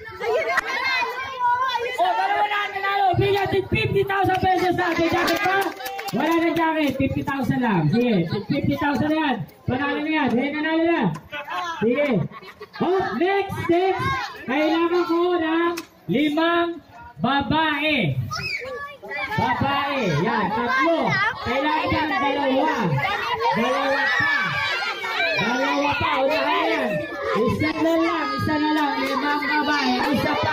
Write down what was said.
Ayun na lang. Oh, dalawa na nanalo. Bigyan din 50,000 pesos na. May jacket pa? Wala na jacket. 50,000 lang. Sige. 50,000 na yan. Panalo na yan. Sige, nanalo na. Sige. Oh, next step. Kailangan ko ng limang babae. Babae. Yan. Tatlo. Kailangan ka ng dalawa. Isa na lang, isa na lang. Limang babae. Isa pa.